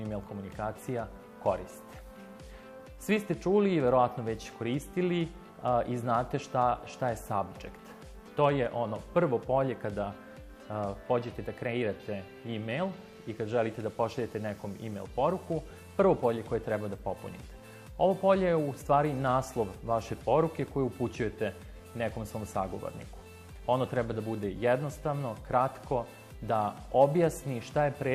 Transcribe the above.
email komunikacija koriste. Svi ste čuli i verovatno već koristili a, i znate šta, šta je subject. To je ono prvo polje kada a, pođete da kreirate e-mail i kad želite da pošaljete nekom e-mail poruku, prvo polje koje treba da popunite. Ovo polje je u stvari naslov vaše poruke koju upućujete nekom svom sagovorniku. Ono treba da bude jednostavno, kratko, da objasni šta je